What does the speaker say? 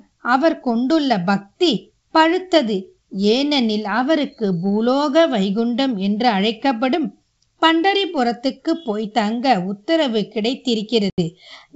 அவர் கொண்டுள்ள பக்தி பழுத்தது ஏனெனில் அவருக்கு பூலோக வைகுண்டம் என்று அழைக்கப்படும் பண்டரிபுரத்துக்கு போய் தங்க உத்தரவு கிடைத்திருக்கிறது